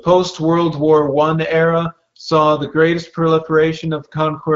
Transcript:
post-World War One era saw the greatest proliferation of concordats